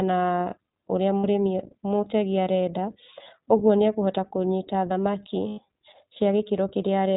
na ũrĩa mũrĩmi mũtegi arenda, ũguo nĩekũhota kũnyita thamaki cia gĩkĩro kĩrĩa arenda